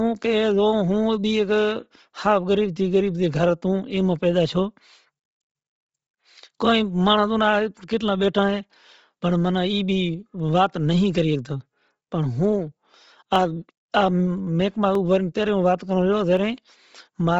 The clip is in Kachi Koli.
ھوں کے وں ھو بھی اگر ۔ ہاں غریب تے غریب تھی گھر ھتوں ایما پیدائش ھو ۔ کوئی ماڑوں نہ آئے کیٹلا بیٹھا ھے پر ما ایبی وات نہیں کری ھیکتو۔ پڑں ھوں آ آ میک ما اوگنڑتیو نے وات کروں چھوں ا گھرے مارا